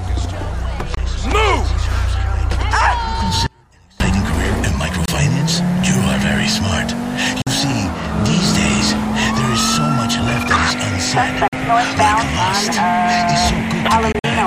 Move! Consider exciting career in microfinance? You are very smart. You see, these days, there is so much left that is unsaid.